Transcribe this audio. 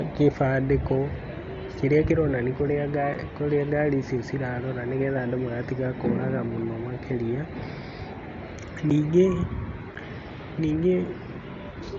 kĩbandĩko kĩrĩa kĩronania kũrĩa ngari icio cirarora, nĩgetha andũ magatigaga kũraga mũno makĩria. Ningĩ ningĩ